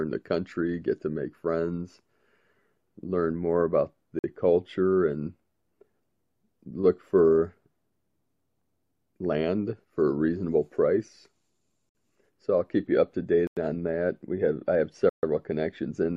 the country, get to make friends, learn more about the culture and look for land for a reasonable price. So I'll keep you up to date on that. We have I have several connections in